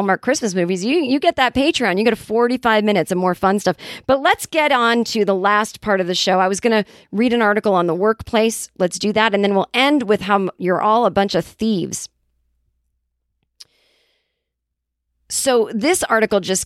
Hallmark Christmas movies, you, you get that Patreon. You get a 45 minutes of more fun stuff. But let's get on to the last part of the show. I was going to read an article on the workplace. Let's do that. And then we'll end with how you're all a bunch of thieves. So this article just